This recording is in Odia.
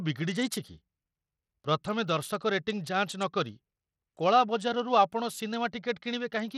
ବିଗିଡ଼ି ଯାଇଛି କି? ପ୍ରଥମେ ଦର୍ଶକ ରେଟିଂ ଯାଞ୍ଚ ନକରି କଳା ବଜାରରୁ ଆପଣ ସିନେମା ଟିକେଟ୍‌ କିଣିବେ କାହିଁକି?